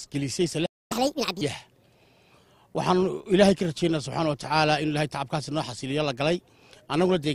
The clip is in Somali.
gelisay salaxlay dhinaca biyaha waxaan ilaahay ka rajeynaa subxaana wa tacaala in ilahay tacabkaasi noo xasiliyo la galay annaguna